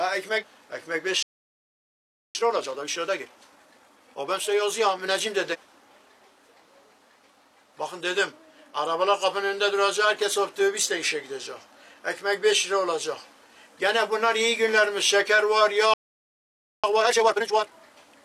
Ha, ekmek Ekmek 5 lira olacak da 3 lira değil. O ben size yazıyorum, müneccim de Bakın dedim, arabalar kapının önünde duracak, herkes otobüsle işe gidecek. Ekmek 5 lira olacak. Gene bunlar iyi günlerimiz. Şeker var, yağ var, her şey var, pirinç var.